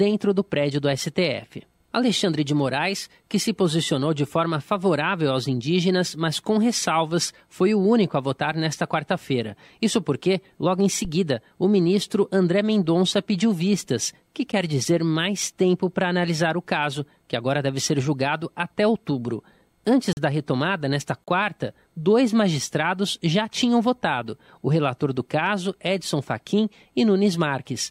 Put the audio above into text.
dentro do prédio do STF. Alexandre de Moraes, que se posicionou de forma favorável aos indígenas, mas com ressalvas, foi o único a votar nesta quarta-feira. Isso porque, logo em seguida, o ministro André Mendonça pediu vistas, que quer dizer mais tempo para analisar o caso, que agora deve ser julgado até outubro. Antes da retomada, nesta quarta, dois magistrados já tinham votado: o relator do caso, Edson Fachin, e Nunes Marques.